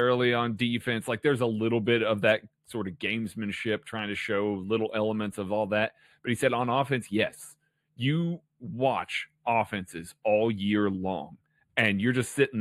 on defense. Like there's a little bit of that sort of gamesmanship trying to show little elements of all that. But he said, on offense, yes, you watch offenses all year long and you're just sitting